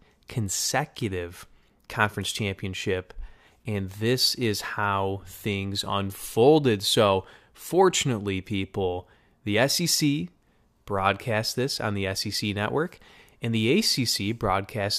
consecutive conference championship, and this is how things unfolded. So, fortunately, people, the SEC broadcast this on the SEC network, and the ACC broadcast